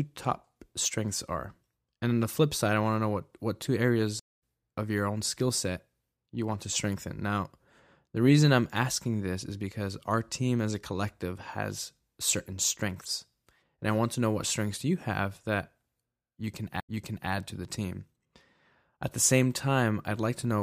top strengths are. And on the flip side, I want to know what, what two areas of your own skill set you want to strengthen. Now, the reason I'm asking this is because our team as a collective has certain strengths. And I want to know what strengths you have that you can add to the team. At the same time, I'd like to know